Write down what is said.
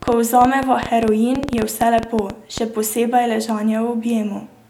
Ko vzameva heroin, je vse lepo, še posebej ležanje v objemu.